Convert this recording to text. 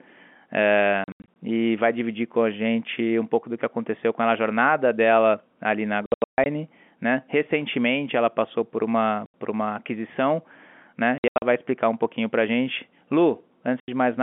É, e vai dividir com a gente um pouco do que aconteceu com ela, a jornada dela ali na Agroline. Né? Recentemente ela passou por uma, por uma aquisição né? e ela vai explicar um pouquinho para a gente. Lu, antes de mais